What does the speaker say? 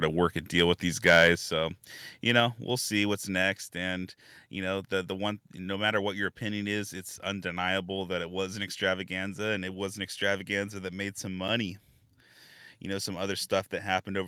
to work a deal with these guys. So, you know, we'll see what's next. And you know, the the one, no matter what your opinion is, it's undeniable that it was an extravaganza, and it was an extravaganza that made some money you know, some other stuff that happened over